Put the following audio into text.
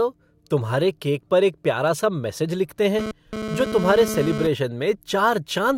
तुम्हारे केक पर एक प्यारा सा मैसेज लिखते हैं, जो तुम्हारे सेलिब्रेशन में चार चांद